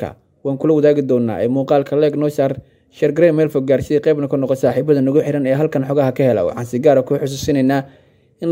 waan kula wadaagi doonaa ee muuqaalka leeg saar shargarey meel fog gaarsiya qeybna ku noqo saaxiibada nagu xiran ee halkan xogaha ka hela waxaan sigaara gaara ah ku xusuusinaynaa in